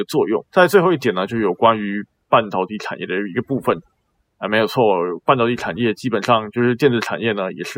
作用。在最后一点呢，就有关于半导体产业的一个部分啊，没有错，半导体产业基本上就是电子产业呢，也是